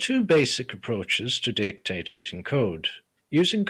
two basic approaches to dictating code: using